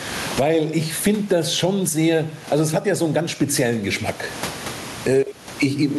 weil ich finde das schon sehr, also es hat ja so einen ganz speziellen Geschmack. Äh, ich,